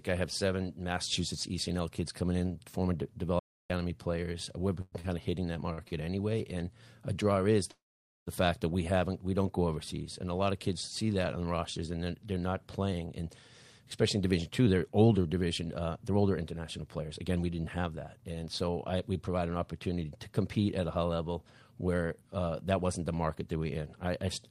I have seven Massachusetts ECNL kids coming in, former D- Development Academy players. We've been kind of hitting that market anyway, and a draw is the fact that we haven't, we don't go overseas, and a lot of kids see that on the rosters, and they're, they're not playing and. Especially in Division Two, they're older division, uh, they're older international players. Again, we didn't have that, and so I, we provide an opportunity to compete at a high level where uh, that wasn't the market that we're in. I, I,